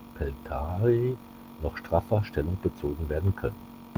Pelttari noch straffer Stellung bezogen werden können.